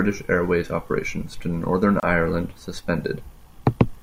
British Airways operations to Northern Ireland suspended.